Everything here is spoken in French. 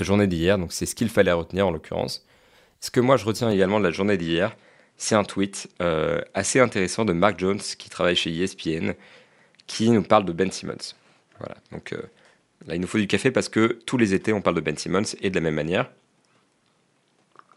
journée d'hier. Donc c'est ce qu'il fallait retenir en l'occurrence. Ce que moi je retiens également de la journée d'hier, c'est un tweet euh, assez intéressant de Mark Jones qui travaille chez ESPN qui nous parle de Ben Simmons. Voilà, donc euh, là il nous faut du café parce que tous les étés on parle de Ben Simmons et de la même manière.